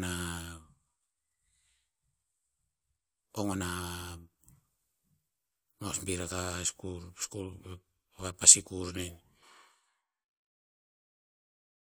ong o na mosbi raka vapa sikur nen.